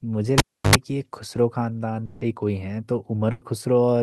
मुझे है कि ये खुसरो खानदान ही कोई हैं तो उमर खुसरो और